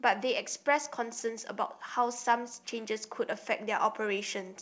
but they expressed concerns about how some changes could affect their operations